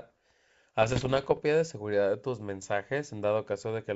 haces una copia de seguridad de tus mensajes en dado caso de que